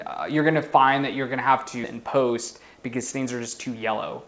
uh, you're gonna find that you're gonna have to it in post because things are just too yellow